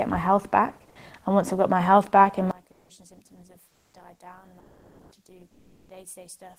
get my health back. And once I've got my health back and my concussion symptoms have, have died down and I'm able to do day-to-day stuff,